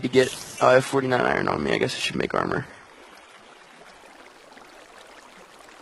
to get, oh, I have 49 iron on me, I guess I should make armor.